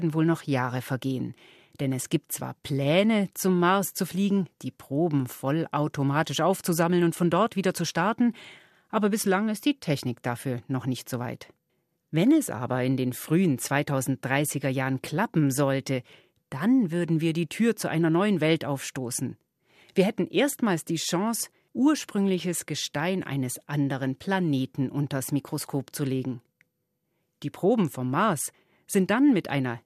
wohl noch Jahre vergehen. Denn es gibt zwar Pläne, zum Mars zu fliegen, die Proben vollautomatisch aufzusammeln und von dort wieder zu starten, aber bislang ist die Technik dafür noch nicht so weit. Wenn es aber in den frühen 2030er Jahren klappen sollte, dann würden wir die Tür zu einer neuen Welt aufstoßen. Wir hätten erstmals die Chance, ursprüngliches Gestein eines anderen Planeten unters Mikroskop zu legen. Die Proben vom Mars sind dann mit einer